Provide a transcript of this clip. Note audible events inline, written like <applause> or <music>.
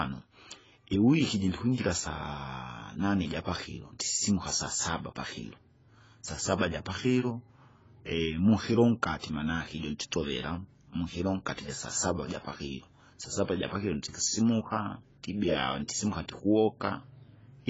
mfano iwiki iji ndikwingira saa nane ijapakilo ndisisimuka sasaba pakilo <noise> sasaba japakilo, <noise> <hesitation> mukilo unkati manake ijo nditsovela. Mukilo unkati jasaba japakilo, sasaba japakilo ndikisimuka, ndibea ndisimuka ndikuwoka <noise>